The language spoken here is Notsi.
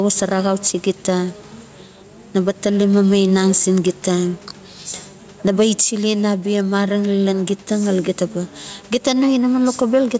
xosor axau chi gita naba tali mamainang sin gita, naba ichilen abia mareng lalag gita ngali gita ba gita xani